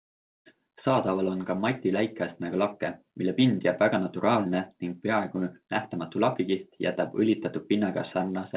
Saadaval on ka mati läikeastmega lakke, mille pind jääb väga naturaalne ning peaaegu nähtamatu lakikiht jätab õlitatud pinnaga sarnase